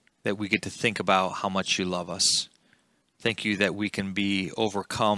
that we get to think about how much you love us. Thank you that we can be overcome